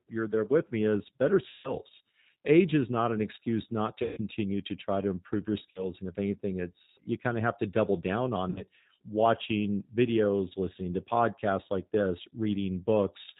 you're there with me, is better skills. Age is not an excuse not to continue to try to improve your skills. And if anything, it's you kind of have to double down on it, watching videos, listening to podcasts like this, reading books,